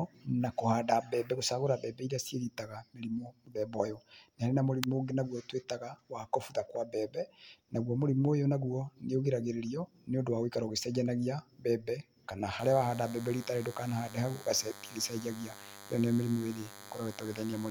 na kũhanda mbembe gũcagũra mbembe iria ciĩgitaga mĩrimũ mũthemba ũyũ. Nĩ harĩ na mũrimũ ũngĩ naguo twĩtaga wa kofta kwa mbembe, naguo mũrimũ ũyũ naguo nĩ ũgiragĩrĩrio nĩ ũndũ wa gũikara ũgĩcenjanagia mbembe, kana harĩa wahanda mbembe rita rĩrĩ ndũkanahande hau ĩgĩcenjagia, ĩyo nĩyo mĩrimũ ĩrĩa ĩkoretwo ĩgĩthĩnia